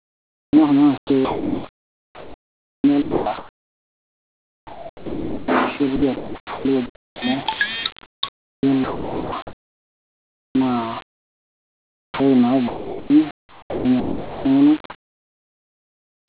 kanyior nanu enasiai oleng nadumuni oltaka, nepuoi iabung ashu nepuoi apej tongulie wuejitin ,iyiolo oltaka naa entoki nayau moyiaritin te afya oltunganak neaku